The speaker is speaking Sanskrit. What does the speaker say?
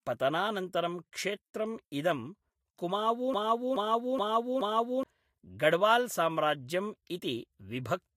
पतनानन्तरं क्षेत्रम् इदं कुमावून् गढ़वाल्साम्राज्यम् इति